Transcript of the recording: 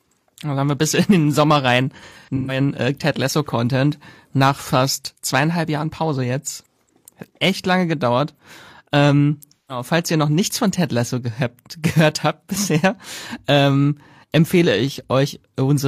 Dann haben wir bis in den Sommer rein neuen äh, Ted Lasso Content nach fast zweieinhalb Jahren Pause jetzt. Hat echt lange gedauert. Ähm, falls ihr noch nichts von Ted Lasso ge gehört habt bisher, ähm, empfehle ich euch unseren